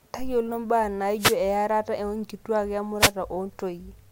tayiolo imbaa naaijo earata oonkituaak, emurata oontoyie